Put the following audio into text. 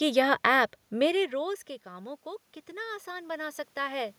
कि यह ऐप मेरे रोज़ के कामों को कितना आसान बना सकता है।